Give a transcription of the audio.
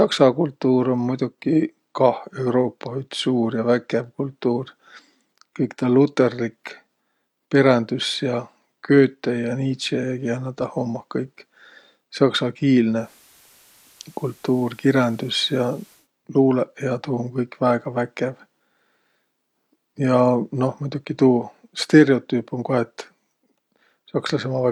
S'aksa kultuur um muidoki kah Euruupa üts suur ja väkev kultuur. Kõik taa lutõrlik perändüs ja Goethe ja Nietzhe ja kiä naaq tah ummaq kõik. S'aksakiilne kultuur, kirändüs ja luulõq ja tuu um kõik väega väkev. Ja noh muidoki tuu stereotüüp um ka, et s'akslasõq umma